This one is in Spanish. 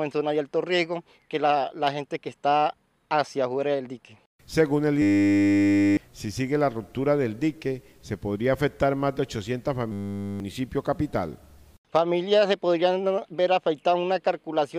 en zona de alto riesgo, que la, la gente que está hacia afuera del dique. Según el líder si sigue la ruptura del dique, se podría afectar más de 800 familias municipio capital. Familias se podrían ver afectadas una calculación